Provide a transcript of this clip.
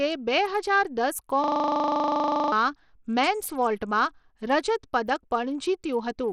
બે હજાર દસ ગેમ્સમાં મેન્સ વોલ્ટમાં રજત પદક પણ જીત્યું હતું.